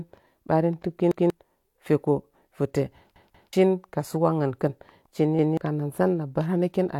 ɓarin tɨkin feka fitə kumə shin ka sa’wangənkɨn hɨchi ninəkamu hɨna nzan hɨna baranəkin